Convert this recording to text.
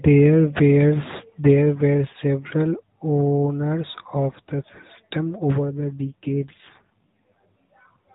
There were several owners of the system over the decades.